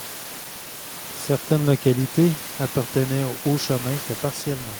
Certaines localités appartenaient au Haut-Chemin que partiellement.